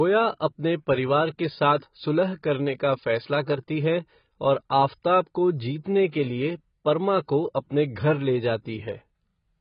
ज़ोया अपने परिवार के साथ सुलह करने का फैसला करती है और आफ़ताब को जीतने के लिए परमा को अपने घर ले जाती है।